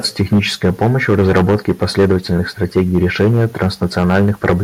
техническая помощь в разработке последовательных стратегий решения транснациональных проблем.